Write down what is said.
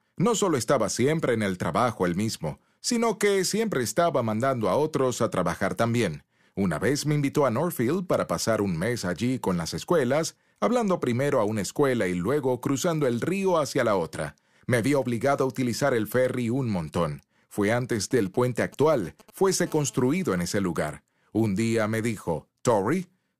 No solo estaba siempre en el trabajo él mismo, sino que siempre estaba mandando a otros a trabajar también. Una vez me invitó a Norfield para pasar un mes allí con las escuelas, hablando primero a una escuela y luego cruzando el río hacia la otra. Me vi obligado a utilizar el ferry un montón. Fue antes del puente actual, fuese construido en ese lugar. Un día me dijo, Tory,